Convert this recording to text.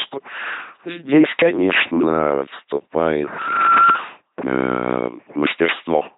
здесь, конечно, вступает а, мастерство